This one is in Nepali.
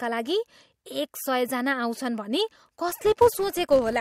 लागि एक सयजना आउँछन् भनी कसले पो सोचेको होला?